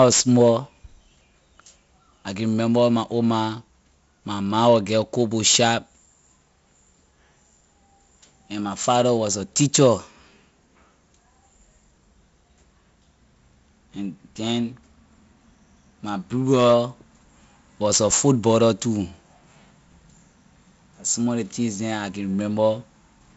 was small I can remember my old ma my ma was get cook bowl shop and my father was a teacher and then my big brother was a footballer too la some of ley things them I can remember